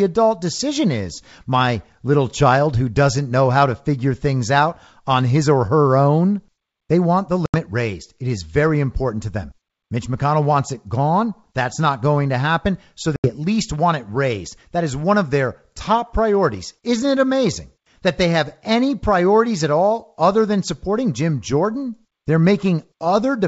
adult decision is. My little child who doesn't know how to figure things out on his or her own, they want the limit raised. It is very important to them. Mitch McConnell wants it gone. That's not going to happen. So they at least want it raised. That is one of their top priorities. Isn't it amazing? that they have any priorities at all other than supporting Jim Jordan? They're making other